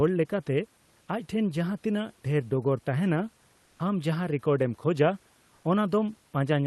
ᱞᱮᱠᱟᱛᱮ ᱟᱡ ᱴᱷᱮᱱ ᱡᱟᱦᱟᱸ ᱛᱤᱱᱟᱹᱜ ᱰᱷᱮᱨ ᱰᱚᱜᱚᱨ ᱛᱟᱸᱦᱮᱱᱟ, ᱟᱢ ᱡᱟᱦᱟᱸ ᱨᱮᱠᱚᱨᱰ ᱮᱢ ᱠᱷᱚᱡᱟ ᱚᱱᱟ ᱫᱚᱢ ᱯᱟᱸᱡᱟ